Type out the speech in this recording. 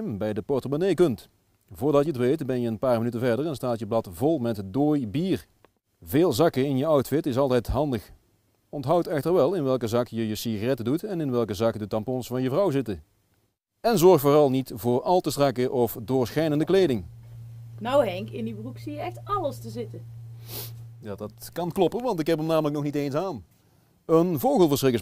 bij de portemonnee kunt. Voordat je het weet ben je een paar minuten verder en staat je blad vol met dooi bier. Veel zakken in je outfit is altijd handig. Onthoud echter wel in welke zak je je sigaretten doet en in welke zak de tampons van je vrouw zitten. En zorg vooral niet voor al te strakke of doorschijnende kleding. Nou Henk, in die broek zie je echt alles te zitten. Ja, dat kan kloppen, want ik heb hem namelijk nog niet eens aan. Een vogelverschrikkerspak